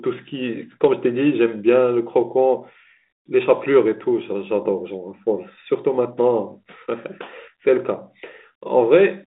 tout ce qui, comme je t'ai dit, j'aime bien le croquant, les chapelures et tout. j'a- J'adore, genre, folle. Surtout maintenant, c'est le cas. En vrai,